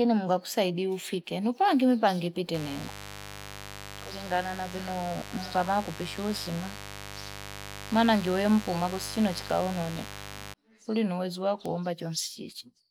munga kusaidi ufike. Nupanga kimi pangebite ninyo. Kulingana nabino mungama kupeshozi ma. Mana njoye mpuma kusichino chikawono onyeka. Hulinuwezu wakoe mba jositichi.